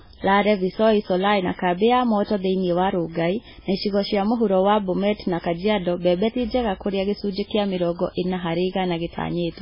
(Lare, Visoi, Solai na Kambi ya Moto thĩinĩ wa Rongai) na icigo cia mũhuro cia Bomet na Kajiado , mbembe ti njega kũrĩa gĩcunjĩ kĩa mĩrongo ĩna harĩ igana gĩtanyĩtwo